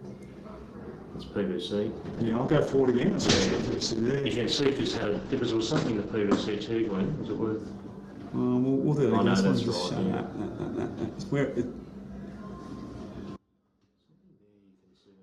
It's PVC. Yeah, I'll go forward again. That's yeah. the PVC there. You can see if this had a. If there was something in the PVC too, Glenn. Was it worth? Um, we'll, we'll do it again. I know that's right. Yeah. That, that, that, that. It's where it, build